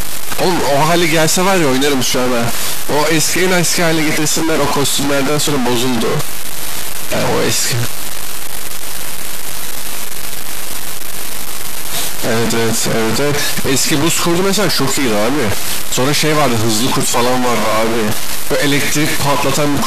Oğlum o hale gelse var ya oynarım şu an ha. O eski en eski haline getirsinler o kostümlerden sonra bozuldu. Yani o eski. Evet evet evet evet. Eski buz kurdu mesela çok iyiydi abi. Sonra şey vardı hızlı kurt falan vardı abi. Böyle elektrik patlatan bir